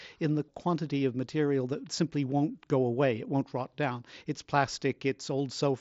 in the quantity of material that simply won't go away, it won't rot down. It's plastic, it's old